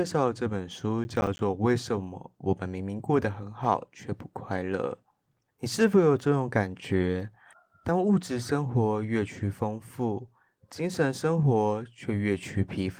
绍的这本书叫做《为什么我们明明过得很好，却不快乐》。你是否有这种感觉？当物质生活越趋丰富，精神生活却越趋疲